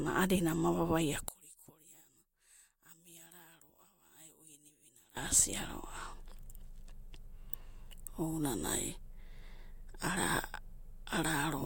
a'adina ama vavaia kori'kori. Ami'ara roava a'a e'u inivina arasiaroava ounanai ana, ara'roava